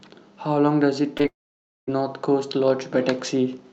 How Long Does IT Take North Coast Lodge By Taxi